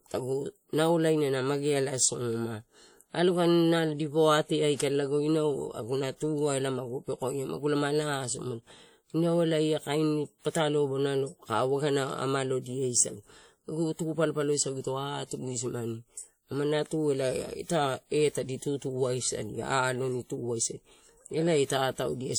tagu naolaina, na mageala soma alogani nalo dipaua ate aikala, lago inau aguna tu ai elae magu pekoia, magu lama laso inau elae elakain patalo ka uagana amalodiasagu, tu palopalosaguto atumani isimani, amana tu ita e tadi tutu-usadia, alon tutusadia elae di tataua